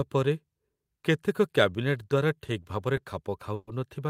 ପରେ କେତେକ କ୍ୟାବିନେଟ୍ ଦ୍ୱାର ଠିକ୍ ଭାବରେ ଖାପ ଖାଉନଥିବାରୁ